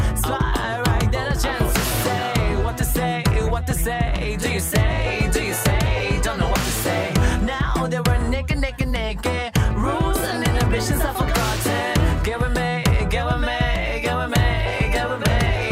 slide right, then a chance to say what to say, what to say. Do you say? Do you